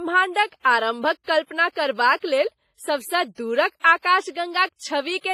ब्रह्माण्डक आरम्भक कल्पना करबाक लेल सबसँ दूरक आकाशगङ्गाक छविकेँ